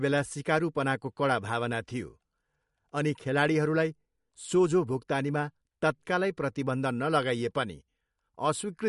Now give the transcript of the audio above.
त्यतिबेला सिकारूपनाको कडा भावना थियो अनि खेलाडीहरूलाई सोझो भुक्तानीमा तत्कालै प्रतिबन्ध नलगाइए पनि अस्वीकृति